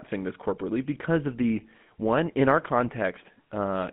sing this corporately because of the one in our context uh,